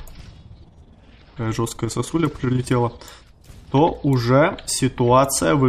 Какая жесткая сосуля прилетела. То уже ситуация